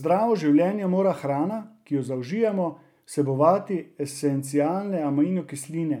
zdravo življenje mora hrana, ki jo zaužijemo, vsebovati esencialne aminokisline.